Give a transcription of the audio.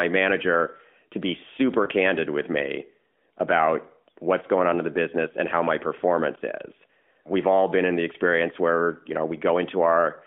manager to be super candid with me about what's going on in the business and how my performance is. We've all been in the experience where, you know, we go into our